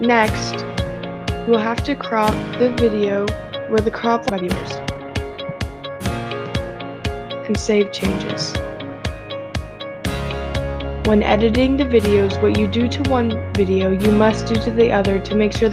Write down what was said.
Next, we'll have to crop the video where the crop by viewers. And save changes. When editing the videos, what you do to one video, you must do to the other to make sure